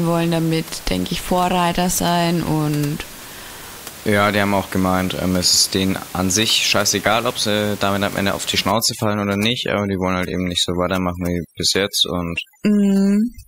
wollen damit, denke ich, Vorreiter sein und ja, die haben auch gemeint, ähm, es ist denen an sich scheißegal, ob sie damit am Ende auf die Schnauze fallen oder nicht, aber die wollen halt eben nicht so weitermachen wie bis jetzt und. Mm.